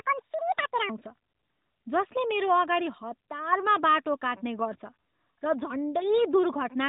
कन्सिरी तातेर आउँछ जसले मेरो अगाडि हतारमा बाटो काट्ने गर्छ र झन्डै दुर्घटनाको